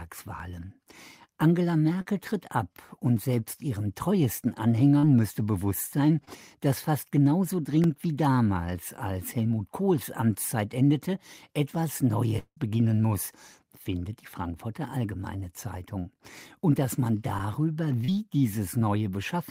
Bundestagswahlen. Angela Merkel tritt ab und selbst ihren treuesten Anhängern müsste bewusst sein, dass fast genauso dringend wie damals, als Helmut Kohls Amtszeit endete, etwas Neues beginnen muss, findet die Frankfurter Allgemeine Zeitung. Und dass man darüber, wie dieses Neue beschaffen